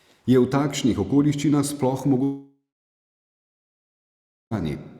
Je v takšnih okoliščinah sploh mogoče strani?